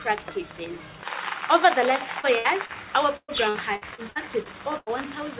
practices. Over the last four years, our program has impacted over 1,500